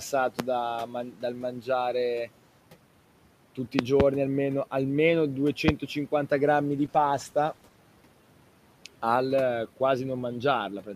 passato da man- dal mangiare tutti i giorni almeno, almeno 250 grammi di pasta al eh, quasi non mangiarla